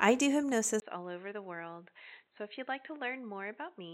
I do hypnosis all over the world, so if you'd like to learn more about me,